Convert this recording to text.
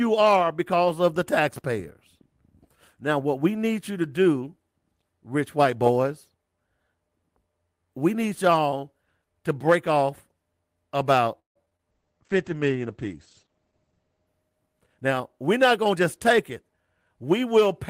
you are because of the taxpayers. Now, what we need you to do, rich white boys, we need y'all to break off about 50 million apiece. Now, we're not going to just take it. We will pay